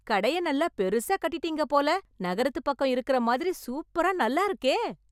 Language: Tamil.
கடய நல்லா பெருசா கட்டிட்டீங்க போல... நகரத்துப்பக்கம் இருக்கற மாதிரி சூப்பரா நல்லாருக்கே...